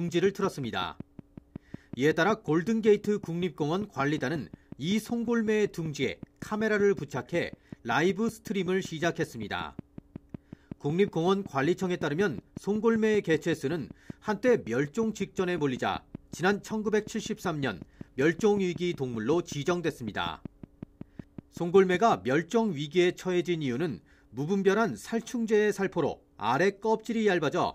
둥지를 틀었습니다. 이에 따라 골든게이트 국립공원 관리단은 이 송골매의 둥지에 카메라를 부착해 라이브 스트림을 시작했습니다. 국립공원 관리청에 따르면 송골매의 개체수는 한때 멸종 직전에 몰리자 지난 1973년 멸종위기 동물로 지정됐습니다. 송골매가 멸종 위기에 처해진 이유는 무분별한 살충제의 살포로 아래 껍질이 얇아져